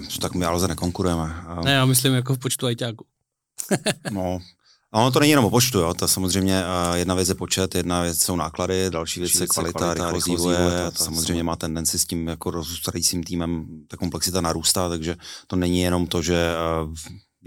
tak my Alze nekonkurujeme. Eh. ne, já myslím jako v počtu ajťáků. no, a ono to není jenom o počtu, jo. Ta samozřejmě uh, jedna věc je počet, jedna věc jsou náklady, další věc je kvalita, rychlost vývoje. Ta samozřejmě má tendenci s tím jako rozůstajícím týmem, ta komplexita narůstá, takže to není jenom to, že uh,